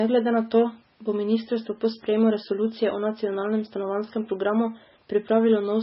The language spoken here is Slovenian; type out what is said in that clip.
Ne glede na to bo ministrstvo, po sprejemu Resolucije o nacionalnem stanovanjskem programu pripravilo nov